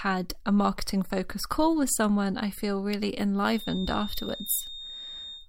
had a marketing focus call with someone, I feel really enlivened afterwards.